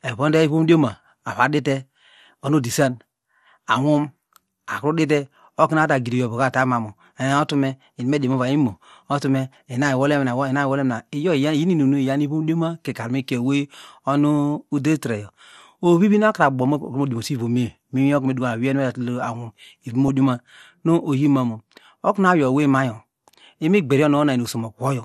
evoride ivomdioma evadite onu odisom anwum akrudite okunu atagidimuvary imo otume inainolema inaiuolema iyo iyinuinun iyam ivomdioma kikari mikieowey onu udertreyo ovivinu okrabo mo oliomose ivomemi inwiokimu meduko auriye nu motalul aniwim okunu awiye owimayo imigberayo onanyeneweyso mokwo